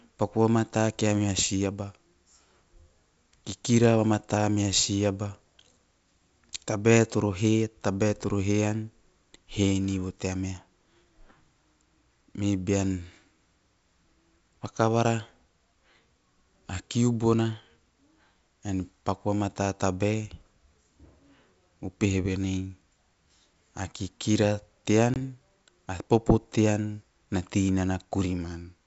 Paku vamata kia meha si aba, kikira vamata meha si aba, a tabae toro he- a tabae toro he an he ni tea meha me bean vakavara a kiu bona ean paku vamatea tabae, upehe venei a kikira tea, a popo tean na teinana kuriman,